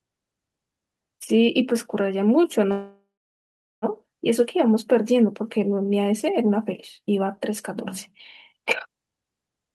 Sí, y pues ya mucho, ¿no? Y eso que íbamos perdiendo, porque el día ese era una feliz, iba tres catorce